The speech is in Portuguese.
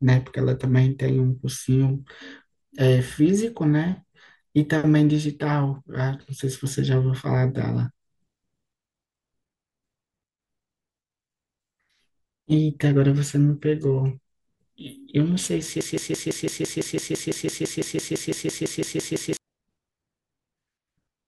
né? Porque ela também tem um cursinho é, físico, né? E também digital. Ah, não sei se você já ouviu falar dela. Eita, agora você me pegou. E- Eu não sei se